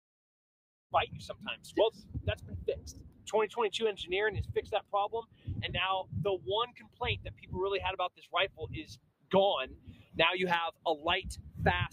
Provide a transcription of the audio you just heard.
um, it would bite you sometimes. Well, that's been fixed. 2022 engineering has fixed that problem. And now the one complaint that people really had about this rifle is gone. Now you have a light, fast,